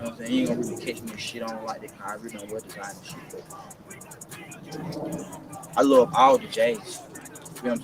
what I'm saying? You ain't gonna really catch me with shit on like that. I really don't wear designer shit. But I love all the J's. You know what I'm